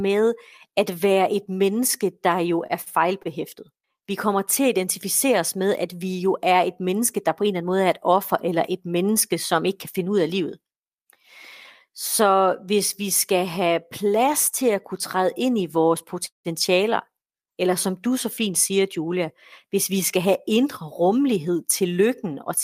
med at være et menneske, der jo er fejlbehæftet. Vi kommer til at identificere os med, at vi jo er et menneske, der på en eller anden måde er et offer, eller et menneske, som ikke kan finde ud af livet. Så hvis vi skal have plads til at kunne træde ind i vores potentialer, eller som du så fint siger, Julia, hvis vi skal have indre rummelighed til lykken og til